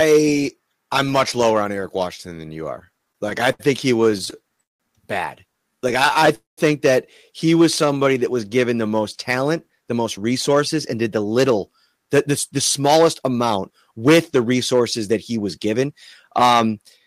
I I'm much lower on Eric Washington than you are. Like I think he was bad. Like I, I think that he was somebody that was given the most talent, the most resources, and did the little the, the, the smallest amount with the resources that he was given. Um,